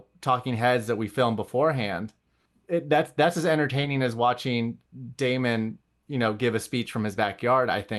talking heads that we filmed beforehand. It, that's that's as entertaining as watching Damon, you know, give a speech from his backyard. I think,